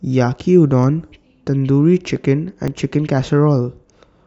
Yaki Udon Tandoori Chicken and Chicken Casserole